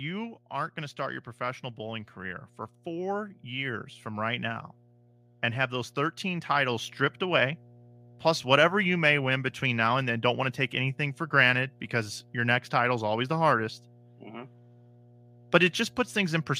you aren't going to start your professional bowling career for four years from right now and have those 13 titles stripped away? plus whatever you may win between now and then. Don't want to take anything for granted because your next title is always the hardest. Mm-hmm. But it just puts things in